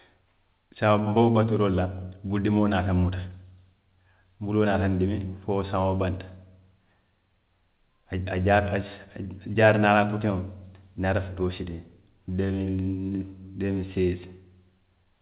saayiŋ n be wo baturoo le la, bulu dimoo naata n muta, n buloo naata dimiŋ, fo wo saŋo banta, a jaari, jaari naalaa koteŋo, n naata futuo siti deemili seesi2016